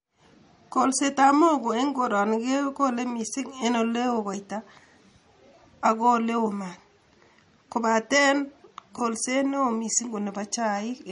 kolseetab mogo eng koroni kekole missing eng oleoo koita ak oleoo maat, kobateen kolseet neo missing ko nebo chaik